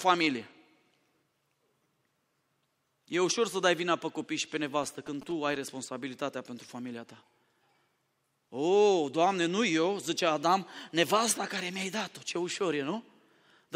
familie? E ușor să dai vina pe copii și pe nevastă când tu ai responsabilitatea pentru familia ta. O, oh, Doamne, nu eu, zice Adam, nevasta care mi-ai dat-o, ce ușor e, nu?